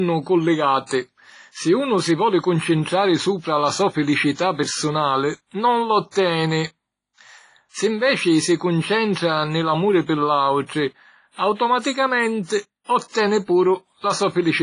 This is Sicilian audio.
culligati. Si unu si voli cuncintrari supra la so filicità pirsunali, nun l'otteni. Si, nveci, si cuncentra nni l'amuri pi l'àutri, automaticamenti otteni puru la so filicità